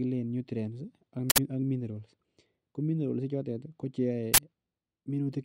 chekilen nutrients ii ak minerals, ko minerals ichotet ii kocheoe minutikiok